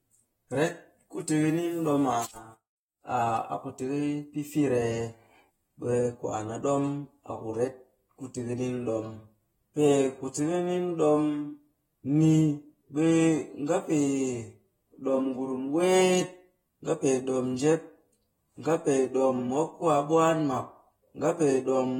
Ret ku ti kɨ nin ɗom aa, aa a ku ti ka pɨ fir ee? Ɓe kwaan a ɗom a ku ret ku tika nin ɗom. Pee ku tika nin ɗom ni, ɓe nga pee ɗom ngurum weet, nga pee ɗom njep, nga pee ɗom mop ku a ɓwaan mak, nga pee ɗom